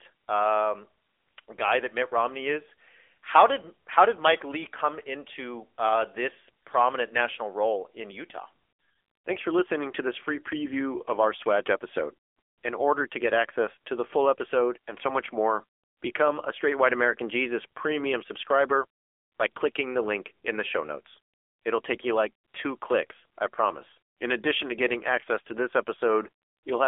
um, guy that Mitt Romney is. How did how did Mike Lee come into uh, this prominent national role in Utah? Thanks for listening to this free preview of our SWAJ episode. In order to get access to the full episode and so much more, become a Straight White American Jesus premium subscriber by clicking the link in the show notes. It'll take you like two clicks, I promise. In addition to getting access to this episode, you'll